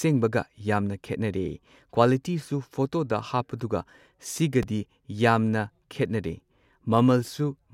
ꯑꯁꯦꯡꯕꯒ ꯌꯥꯝꯅ ꯈꯦꯠꯅꯔꯦ ꯀ꯭ꯋꯥꯂꯤꯇꯤꯁꯨ ꯐꯣꯇꯣꯗ ꯍꯥꯞꯄꯗꯨꯒ ꯁꯤꯒꯗꯤ ꯌꯥꯝꯅ ꯈꯦꯠꯅꯔꯦ꯫ꯃꯃꯜꯁꯨ